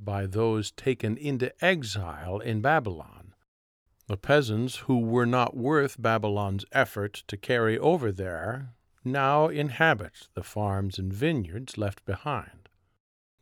by those taken into exile in Babylon. The peasants who were not worth Babylon's effort to carry over there now inhabit the farms and vineyards left behind.